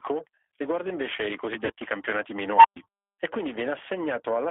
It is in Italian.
riguarda invece i cosiddetti campionati minori e quindi viene assegnato alla